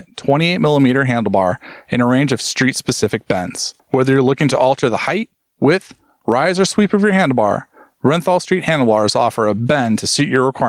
28mm handlebar in a range of street specific bends. Whether you're looking to alter the height, width, rise, or sweep of your handlebar, Renthal Street handlebars offer a bend to suit your